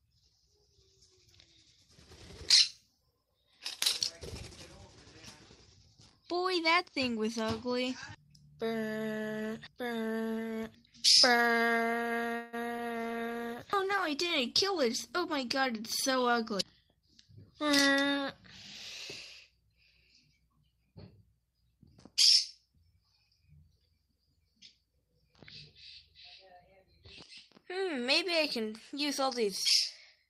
Boy, that thing was ugly. Burn, burn, burn. Oh no, I didn't. kill it. Oh my god, it's so ugly. Burn. hmm, maybe I can use all these